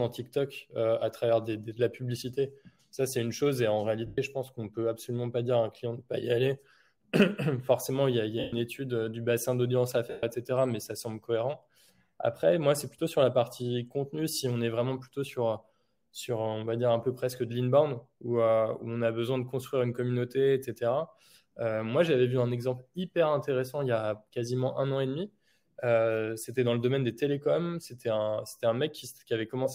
dans TikTok à travers de la publicité. Ça, c'est une chose. Et en réalité, je pense qu'on ne peut absolument pas dire à un client de ne pas y aller. Forcément, il y, a, une étude euh, du bassin d'audience à faire, etc. Mais ça semble cohérent. Après, moi, c'est plutôt sur la partie contenu, si on est vraiment plutôt sur, sur on va dire, un peu presque de l'inbound, où, euh, on a besoin de construire une communauté, etc. Euh, moi, j'avais vu un exemple hyper intéressant il y a quasiment un an et demi. c'était dans le domaine des télécoms. C'était un, mec qui, qui, avait commencé